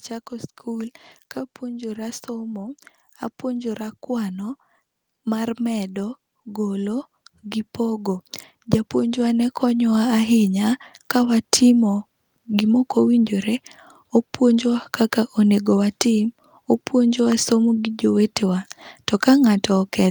chako skul, kapuonjora somo, apuonjora kwano mar medo, golo, gi pogo. Japuonjwa ne konyowa ahinya kawatimo gima ok owinjore, opuonjowa kaka onego watim. Opuonjowa somo gi jowetewa. To ka ng'ato oketho,